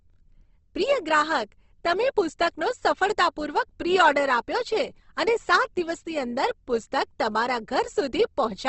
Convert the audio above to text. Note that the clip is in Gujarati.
પ્રિય ગ્રાહક! તમે પુસ્તકનો સફળતાપૂર્વક પ્રી ઓર્ડર આપ્યો છે અને સાત દિવસની અંદર પુસ્તક તમારા ઘર સુધી પહોંચાડી